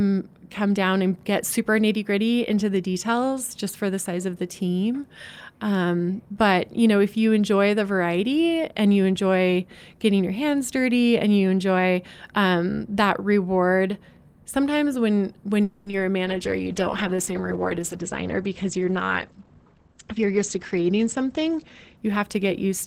come come down and get super nitty gritty into the details just for the size of the team. Um, but you know, if you enjoy the variety and you enjoy getting your hands dirty and you enjoy um, that reward, sometimes when when you're a manager, you don't have the same reward as a designer because you're not. If you're used to creating something, you have to get used